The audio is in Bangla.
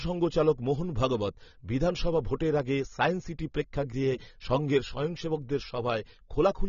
সরসঙ্ঘচালক মোহন ভাগবত বিধানসভা ভোটের আগে সায়েন্স সিটি প্রেক্ষাগৃহে সঙ্ঘের স্বয়ংসেবকদের সভায় খোলাখুলি